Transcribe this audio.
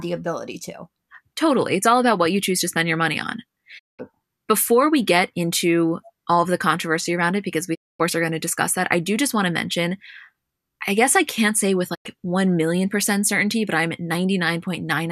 the ability to. Totally. It's all about what you choose to spend your money on. Right. Before we get into all of the controversy around it, because we, course, are going to discuss that, I do just want to mention I guess I can't say with like 1 million percent certainty, but I'm 99.999%